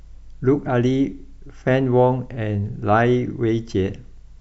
Lut Ali Fann Wong and Lai Weijie